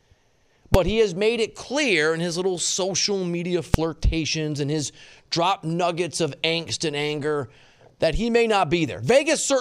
But he has made it clear in his little social media flirtations and his drop nuggets of angst and anger that he may not be there. Vegas